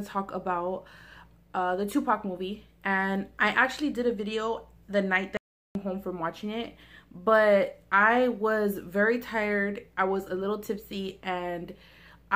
to talk about uh, the Tupac movie. And I actually did a video the night that home from watching it. But I was very tired. I was a little tipsy and